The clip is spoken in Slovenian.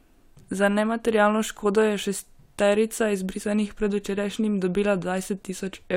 Za nematerialno škodo je šesterica izbrisanih predvčerajšnjim dobila dvajset tisoč